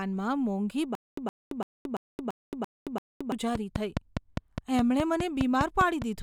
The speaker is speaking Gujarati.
દુકાનમાં મોંઘી ધ્રુજારી થઈ. એમણે મને બીમાર પાડી દીધો.